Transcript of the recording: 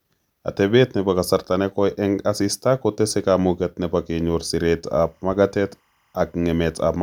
Atebet nebo kasarta nekoi eng' asista kotese kamuget nebo kenyor siretab magatet ak ng'emetab